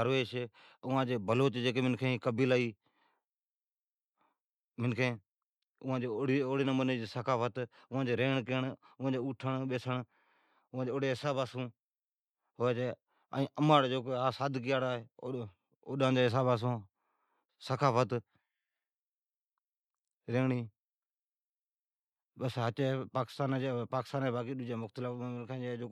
درویش، بلوچ جیکی منکھین ھی قبیلائی اوان جی ثقافت، اوان جی اوٹھر، بیسڑ، اوان جی رھڑی کھڑی اوان جی حسابا سون ھوی چھی۔ ائین اماڑی اوڈان جی حسابا سون رھڑی۔ ائین پاکستانام جی منکھین اوان جی رھڑی ہے،